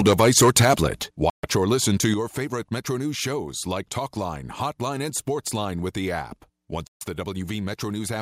device or tablet. Watch or listen to your favorite Metro News shows like Talkline, Hotline, and Sportsline with the app. Once the WV Metro News app